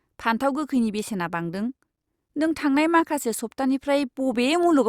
फानथाव गोखैनि बेसेना बांदों? नों थांनाय माखासे सप्तानिफ्राय बबे मुलुगाव